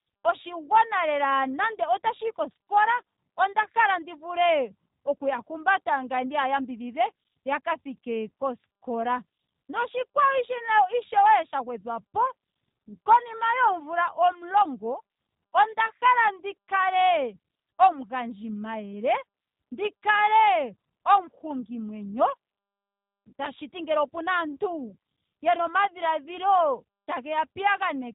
Oshigwana lela nando otashiyi koskola onda hala ndi vulu okuya humbata ngaye ndiya yambidhidhe yaka thike koskola. Noshikwawo ishewe sha gwedhwapo konima yoomvula omulongo onda hala ndi kale omugandji mayele. ndi kale omuhungi mwenyo. tashiti ngele opena aantu yena omadhiladhilo tageya piyaganeke.